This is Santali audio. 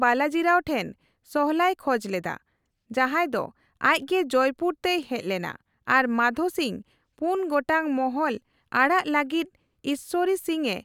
ᱵᱟᱞᱟᱡᱤᱨᱟᱣ ᱴᱷᱮᱱ ᱥᱚᱞᱦᱟᱭ ᱠᱷᱚᱡᱽ ᱞᱮᱫᱟ, ᱡᱟᱦᱟᱭ ᱫᱚ ᱟᱡ ᱜᱮ ᱡᱚᱭᱯᱩᱨ ᱛᱮᱭ ᱦᱮᱡ ᱞᱮᱱᱟ ᱟᱨ ᱢᱟᱫᱷᱳ ᱥᱤᱝᱫᱚ ᱯᱩᱱ ᱜᱚᱴᱟᱝ ᱢᱚᱦᱚᱞ ᱟᱲᱟᱜ ᱞᱟᱹᱜᱤᱫ ᱤᱥᱥᱚᱨᱤ ᱥᱤᱝ ᱮ